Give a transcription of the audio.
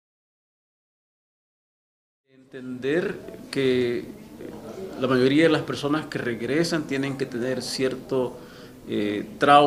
psicológicos, es de entender que la mayoría de las personas que regresan tienen que tener cierto eh,